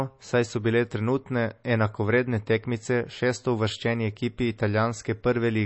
saj so bile na trenutke enakovredne tekmice šestouvrščeni ekipi italijanske prve